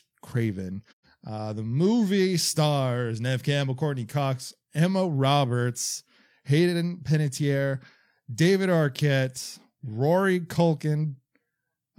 Craven. Uh, the movie stars Neve Campbell, Courteney Cox, Emma Roberts, Hayden Panettiere, David Arquette, Rory Culkin,